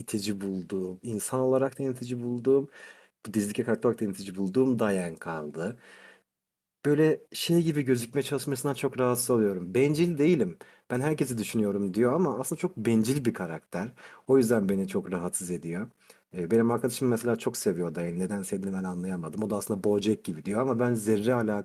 itici bulduğum, insan olarak da en itici bulduğum, bu dizideki karakter olarak da en itici bulduğum Diane kaldı böyle şey gibi gözükme çalışmasından çok rahatsız oluyorum. Bencil değilim. Ben herkesi düşünüyorum diyor ama aslında çok bencil bir karakter. O yüzden beni çok rahatsız ediyor. Ee, Benim arkadaşım mesela çok seviyor Dayı. Neden sevdiğini ben anlayamadım. O da aslında Bojack gibi diyor ama ben zerre alaka